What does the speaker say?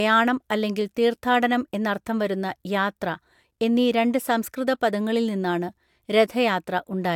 പ്രയാണം അല്ലെങ്കിൽ തീർത്ഥാടനം എന്നർത്ഥം വരുന്ന യാത്ര എന്നീ രണ്ട് സംസ്കൃത പദങ്ങളിൽ നിന്നാണ് രഥയാത്ര